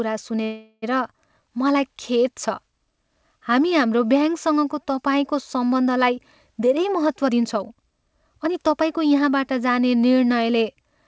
कुरा सुनेर मलाई खेद छ। हामी हाम्रो ब्याङ्कसँगको तपाईँको सम्बन्धलाई धेरै महत्त्व दिन्छौँ अनि तपाईँको यहाँबाट जाने निर्णयले